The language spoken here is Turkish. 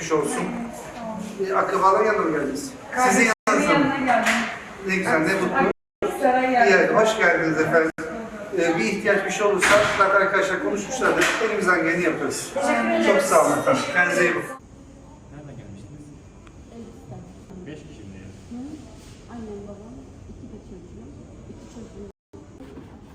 olsun. Akrabalar yanına mı geldiniz? Sizin yanınıza mı? ne güzel, ne mutlu. Yani hoş geldiniz efendim. Ee, bir ihtiyaç bir şey olursa zaten arkadaşlar konuşmuşlardır. Elimizden geleni yaparız. Çok sağ olun efendim. Kendinize iyi bakın. gelmiştiniz? Beş kişi mi? Annem, babam, iki